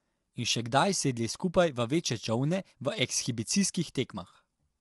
In še kdaj sedli skupaj v večje čolne v ekshibicijskih tekmah.